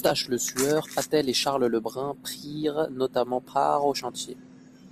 Eustache Le Sueur, Patel et Charles Le Brun prirent notamment part au chantier.